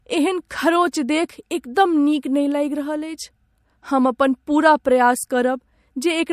एहन खरोंच देखि एकदम नीक नहि लागि रहल अछि, हम अपन पूरा प्रयास करब जे